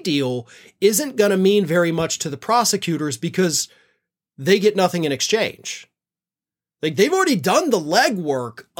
deal isn't going to mean very much to the prosecutors because they get nothing in exchange. Like they've already done the legwork